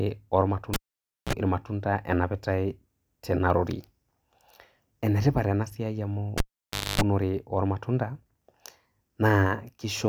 oolmatunda. irmatunda enapitae tena rori. enetipat ena siai amu enaunore oolmatunda naa kisho